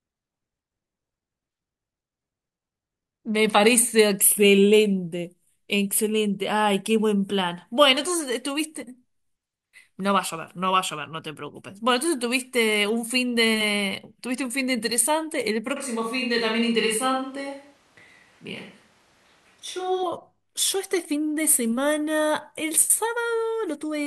Me parece excelente. Excelente. Ay, qué buen plan. Bueno, entonces estuviste. No va a llover, no va a llover, no te preocupes. Bueno, entonces tuviste un fin de, tuviste un fin de interesante, el próximo fin de también interesante. Bien. Yo, yo este fin de semana, el sábado lo